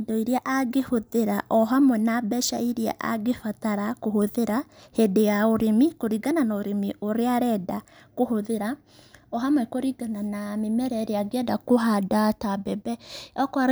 indo iria angĩhũthĩra,o hamwe na mbeca iria angĩbatara kũhũthĩra, hĩndĩ ya ũrĩmi, kũringana na ũrĩmi ũrĩa arenda kũhũthĩra,o hamwe kũringana na mĩmera ĩrĩa angĩenda kũhanda ta mbembe. Okorwo